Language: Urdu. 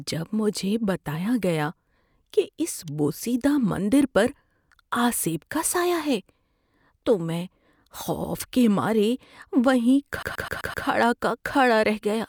‏جب مجھے بتایا گیا کہ اس بوسیدہ مندر پر آسیب کا سایہ ہے تو میں خوف کے مارے وہیں کھڑا کہ کھڑا رہ گیا۔